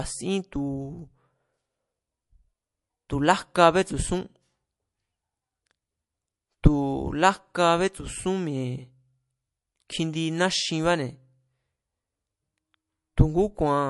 ku̱a̱sín tu̱ lájka bétsu̱sún, tu̱ lájka betsu̱sún mi̱e̱ kjindi náxinbáne̱, tu̱kúku̱a̱n